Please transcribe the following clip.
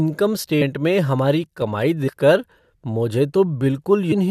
income statement में हमारी कमाई देखकर मुझे तो बिल्कुल ही